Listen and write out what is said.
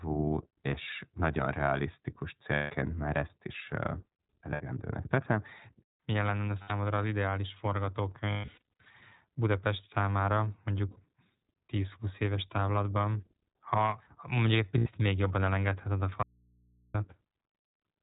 és nagyon realisztikus célként már ezt is ö, elegendőnek tetem milyen lenne számodra az ideális forgatókönyv Budapest számára, mondjuk 10-20 éves távlatban, ha mondjuk egy picit még jobban elengedheted a fantáziádat?